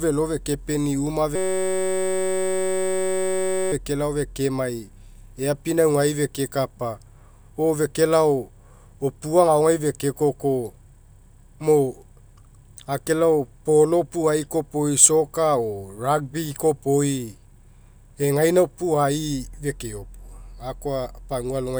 felo fekepeni'i uma fekelao fekemai ea pinuagai fekekapa o fekelao opua agaogai fekekoko mo akelao polo opuai kopoi soccer or rugby kopoi egaina opuai fekeopua gakoa pagua